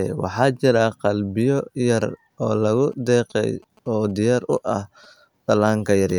waxaa jira qalbiyo yar oo lagu deeqay oo diyaar u ah dhallaanka yaryar.